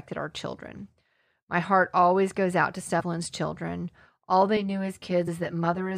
our children. My heart always goes out to Stevlin's children. All they knew as kids is that mother is